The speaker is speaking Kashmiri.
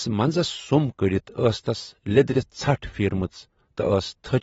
منٛزس سُم کٔڑِتھ ٲس تس لیٚدرِ ژھٹھ پھیٖرمٕژ تہٕ ٲس